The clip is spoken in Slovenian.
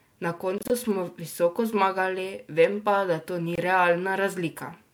Na koncu smo visoko zmagali, vem pa, da to ni realna razlika.